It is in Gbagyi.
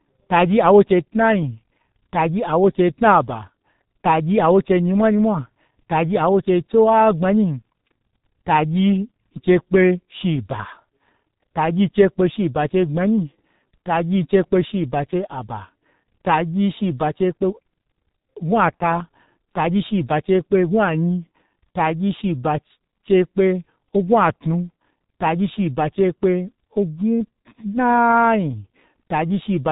Tagyi awo chei tnai, tagyi awo chei tnaba, tagyi awo chei nyimwa nyimwa, tagyi awo chei chiwagbmanyi, tagyi n chei kpe shiba, tagyi n chei kpe shiba chei gbmanyi, tagyi n chei kpe shiba chei aba, tagyi shiba n chei kpe n gnwu ata, tagyi shiba n chei kpe n gnwu anyi, tagyi shiba n chei kpe n gnwu atnu, tagyi shiba n chei kpe n gnwu tnai, tagyi shiba